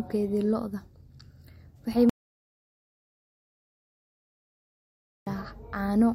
keydiyo loodha. Waxay helaa caano,